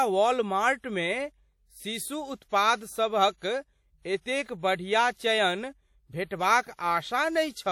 Walmart मे शिशु उत्पादसभक एतेक बढ़ियाचयन भेटबाक आशा नहि